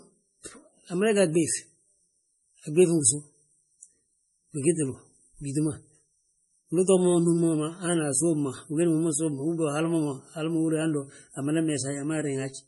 Amada ga a giɓéŧ, a giɓéŧin gisu, wi gitilu bíti ma, ndu utoo mo unúm ma hana a suub ma; Ugéd ma mo suub ma halla uhal ma mo hala ma húri yaa hando amada meesa haj, amada riŋa haj;